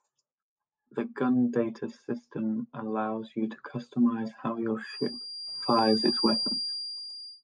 The Gun Data system allows you to customize how your ship fires its weapons.